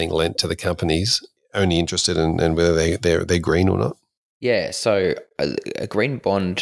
being lent to the companies only interested in, in whether they they're they're green or not. Yeah, so a, uh, a green bond